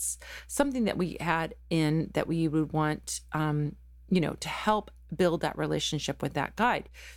something that we had in that we would want, um, you know, to help build that relationship with that guide.